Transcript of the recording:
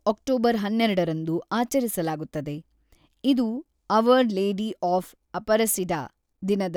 October ೧೨ ರಂದು ಆಚರಿಸಲಾಗುತ್ತದೆ, ಇದು ಅವರ್ ಲೇಡಿ ಆಫ್ ಅಪರೆಸಿಡಾ ದಿನದ